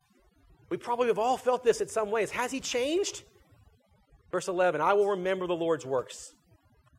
We probably have all felt this in some ways. Has he changed? Verse 11 I will remember the Lord's works.